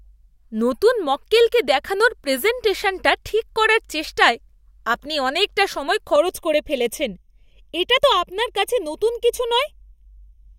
নতুন মক্কেলকে দেখানোর প্রেজেন্টেশনটা ঠিক করার চেষ্টায় আপনি অনেকটা সময় খরচ করে ফেলেছেন। এটা তো আপনার কাছে নতুন কিছু নয়।